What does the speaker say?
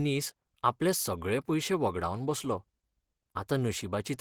मनीस आपले सगळे पयशे व्हगडावन बसलो, आतां नशिबाची